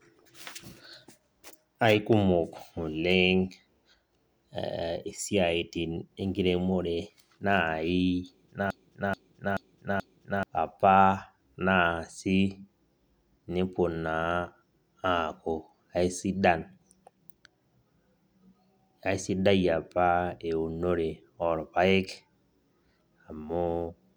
Aikumok oleng isiaitin enkiremore nai apa naasi nepuo naa aaku aisidan. Aisidai apa eunore orpaek, amu